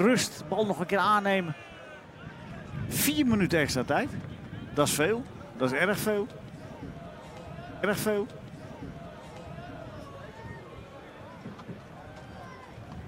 rust. Bal nog een keer aannemen. Vier minuten extra tijd. Dat is veel. Dat is erg veel.